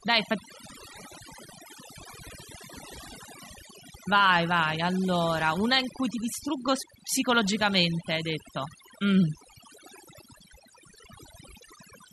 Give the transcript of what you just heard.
Dai, fa- vai, vai. Allora, una in cui ti distruggo s- psicologicamente, hai detto. Mm.